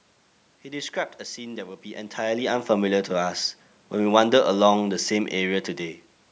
he described a scene that will be entirely unfamiliar to us when we wander along the same area today